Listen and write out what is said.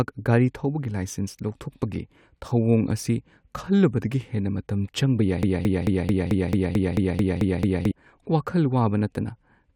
ꯒꯥꯔꯤ ꯊꯧꯕꯒꯤ ꯂꯥꯏꯁꯦꯟꯁ ꯂꯧꯊꯣꯛꯄꯒꯤ ꯊꯧꯋꯣꯡ ꯑꯁꯤ ꯈꯜꯂꯨꯕꯗꯒꯤ ꯍꯦꯟꯅ ꯃꯇꯝ ꯆꯪꯕ ꯌꯥꯏ ꯋꯥꯈꯜ ꯋꯥꯕ ꯅꯠꯇꯅ